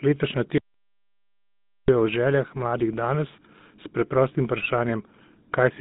Letošnja o željah mladih danes s preprostim vprašanjem Kaj